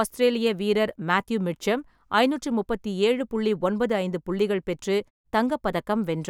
ஆஸ்திரேலிய வீரர் Matthew Mitcham ஐநூற்றி முப்பத்தி ஏழு புள்ளி ஒன்பது ஐந்து புள்ளிகள் பெற்று தங்கப்பதக்கம்